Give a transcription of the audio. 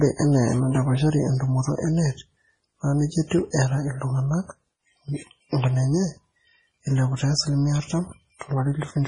ore enaa enidapashari entumoto enet naa neija etiu eeta iltung'anak inkunenye eilepu te asilimia artam tolari le